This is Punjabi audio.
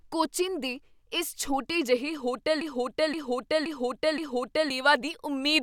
ਕੋਚੀਨ ਦੇ ਇਸ ਛੋਟੇ ਜਿਹੇ ਹੋਟਲ ਸੇਵਾ ਦੀ ਉਮੀਦ